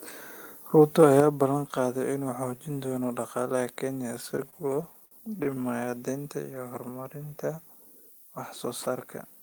Ruto ayaa ballan qaaday in uu xoojin doono dhaqaalaha Kenya isaga oo dhimaya deynta iyo horumarinta wax soo saarka.